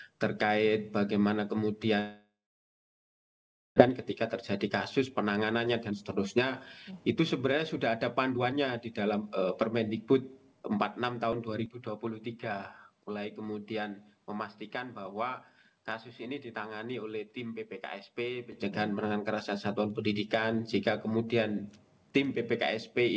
terkait bagaimana kemudian pendidikan ketika terjadi kasus penanganannya dan seterusnya hmm. itu sebenarnya sudah ada panduannya di dalam uh, Permendikbud 46 tahun 2023 mulai kemudian memastikan bahwa kasus ini ditangani oleh tim PPKSP pencegahan penanganan kekerasan satuan pendidikan jika kemudian tim PPKSP